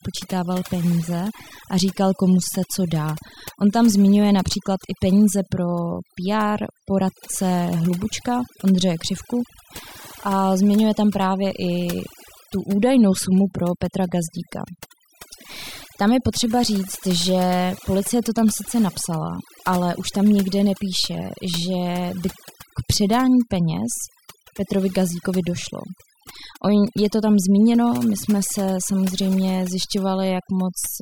rozpočítával peníze a říkal, komu se co dá. On tam zmiňuje například i peníze pro PR poradce Hlubučka, Ondřeje Křivku, a zmiňuje tam právě i tu údajnou sumu pro Petra Gazdíka. Tam je potřeba říct, že policie to tam sice napsala, ale už tam nikde nepíše, že by k předání peněz – Petrovi Gazíkovi došlo. On, je to tam zmíněno, my jsme se samozřejmě zjišťovali, jak moc,